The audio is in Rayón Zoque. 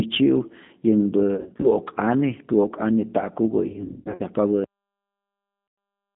tzyi'u yanhpä kä'ok ane, kä'ok ane ta'kupä yän tya'kyajpapä